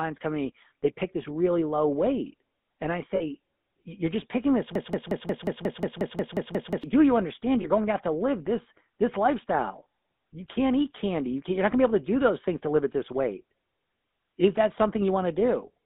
clients come to me, they pick this really low weight. And I say, you're just picking this do you understand you're going to have to live this, this lifestyle? you can't eat candy. You can't, you're not gonna be able to do those things to live at this weight. Is that something you want to do?